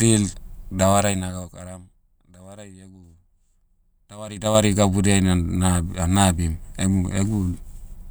still, davarai na'gaukaram. Davarai egu, davari davari gabudiai na- na- na'abim. Emu- egu-